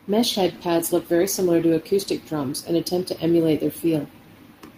Mesh-head pads look very similar to acoustic drums, and attempt to emulate their feel.